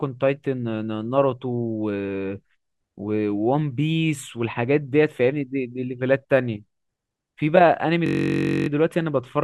اون تايتن ناروتو و... و... وون بيس والحاجات ديت فاهمني دي, دي ليفلات تانية في بقى انمي دلوقتي انا بتفرج